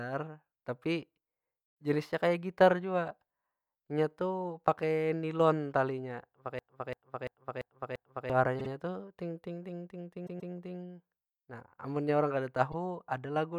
gitar, tapi jenisnya kaya gitar jua. Nya tu pakai nilon talinya, pakai Suaranya tu nah, amunnya urang kada tahu ada lagu